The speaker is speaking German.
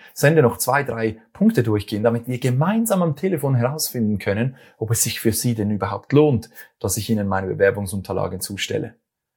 sende, noch zwei, drei Punkte durchgehen, damit wir gemeinsam am Telefon herausfinden können, ob es sich für Sie denn überhaupt lohnt, dass ich Ihnen meine Bewerbungsunterlagen zustelle.